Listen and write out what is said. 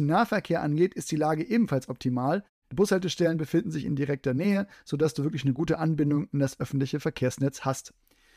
Nahverkehr angeht, ist die Lage ebenfalls optimal. Die Bushaltestellen befinden sich in direkter Nähe, sodass du wirklich eine gute Anbindung in das öffentliche Verkehrsnetz hast.